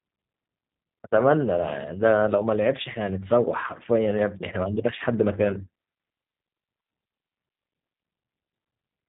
اتمنى لا. ده لو ما لعبش احنا هنتسوح حرفيا يا ابني احنا ما عندناش حد مكانه